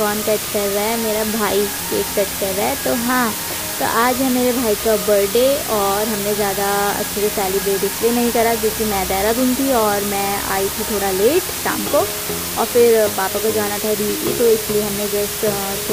कौन कट कर रहा है मेरा भाई केक कट कर रहा है तो हाँ तो आज है मेरे भाई का बर्थडे और हमने ज़्यादा अच्छे से सेलिब्रेट इसलिए नहीं करा क्योंकि मैं देहरादून थी और मैं आई थी थोड़ा लेट शाम को और फिर पापा को जाना था ड्यूटी तो इसलिए हमने जस्ट